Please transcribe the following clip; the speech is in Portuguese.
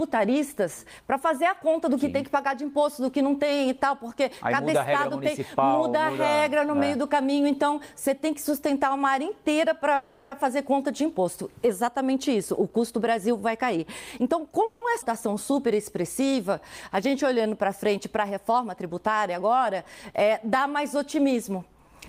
tributaristas para fazer a conta do que Sim. tem que pagar de imposto, do que não tem e tal, porque Aí cada estado tem. Muda, a regra no é. meio do caminho. Então, você tem que sustentar uma área inteira para fazer conta de imposto. Exatamente isso. O custo do Brasil vai cair. Então, com essa votação super expressiva, a gente olhando para frente para a reforma tributária agora, é, dá mais otimismo